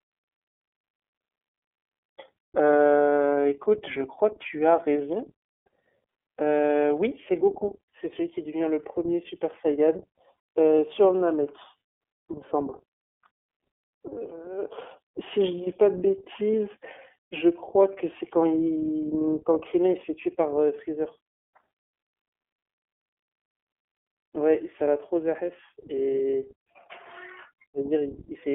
Euh, écoute, je crois que tu as raison. Euh, oui, c'est Goku. C'est celui qui devient le premier Super Saiyan euh, sur Namek, il me semble. Euh, si je dis pas de bêtises, je crois que c'est quand il, quand Krillin il se fait tuer par euh, Freezer. Ouais, ça l'a trop Zaref et C'est-à-dire, il, il s'est